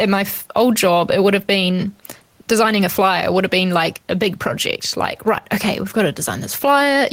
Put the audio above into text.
at my f- old job, it would have been designing a flyer would have been like a big project, like, right, okay, we've got to design this flyer,